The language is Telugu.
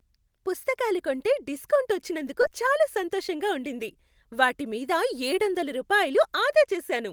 పుస్తకాలు కొంటే డిస్కౌంట్ వచ్చినందుకు చాలా సంతోషంగా ఉండింది. వాటి మీద ఏడొందల రూపాయలు ఆదా చేశాను!